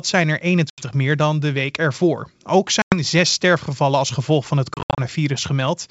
zijn er 21 meer dan de week ervoor. Ook zijn zes sterfgevallen als gevolg van het coronavirus gemeld,